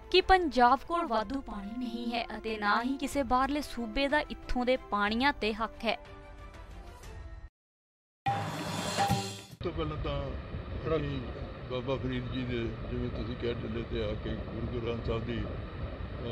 ਕਿ ਪੰਜਾਬ ਕੋਲ ਵਾਧੂ ਪਾਣੀ ਨਹੀਂ ਹੈ ਅਤੇ ਨਾ ਹੀ ਕਿਸੇ ਬਾਹਰਲੇ ਸੂਬੇ ਦਾ ਇੱਥੋਂ ਦੇ ਪਾਣੀਆਂ ਤੇ ਹੱਕ ਹੈ ਤੋਂ ਪਹਿਲਾਂ ਤਾਂ ਬਾਬਾ ਫਰੀਦ ਜੀ ਦੇ ਜਿਵੇਂ ਤੁਸੀਂ ਕਹਿ ਦਿੱਤੇ ਤੇ ਆ ਕੇ ਗੁਰੂ ਗ੍ਰੰਥ ਸਾਹਿਬ ਦੀ